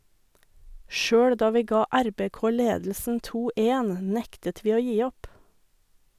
- Sjøl da vi ga RBK ledelsen 2-1, nektet vi å gi opp.